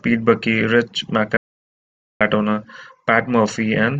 Pete Bucky, Rich McCarthy, Latona, Pat Murphy and